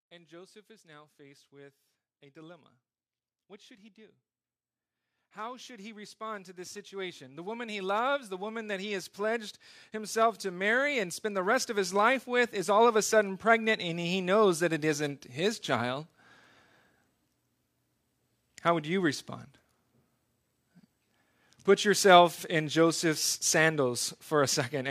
And Joseph is now faced with a dilemma. What should he do? How should he respond to this situation? The woman he loves, the woman that he has pledged himself to marry and spend the rest of his life with, is all of a sudden pregnant and he knows that it isn't his child. How would you respond? Put yourself in Joseph's sandals for a second